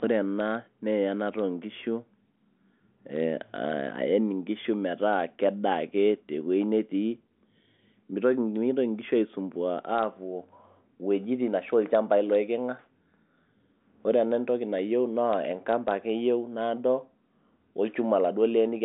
ore ena naa eyanata oonkishu ee ayen inkishu metaa kedaa ake tewueji netii mitoki, mikintoki inkishu aisumbua aapuo iwuejitin ashu ilchambai loiking'a ore ena entoki nayieu naa enkampa ake eyieu naado olchuma oladuo liyeniki